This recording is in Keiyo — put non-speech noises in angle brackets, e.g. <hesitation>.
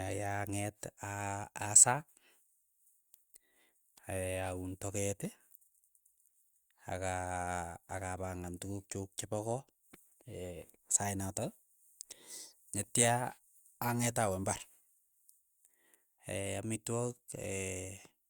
ya kang'eet aa asa, <hesitation> auun tokeet, akaa akapang'an tukuk chuk chepok ko sait notok, netya ang'et awe imbar, <hesitation> amitwogik